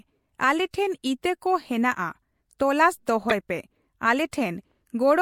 ᱟᱞᱮ ᱴᱷᱮᱱ ᱤᱛᱟᱹ ᱠᱚ ᱦᱮᱱᱟᱜᱼᱟ ᱾ ᱛᱚᱞᱟᱥ ᱫᱚᱦᱚᱭ ᱯᱮ ᱾ ᱟᱞᱮ ᱴᱷᱮᱱ ᱜᱚᱲᱚ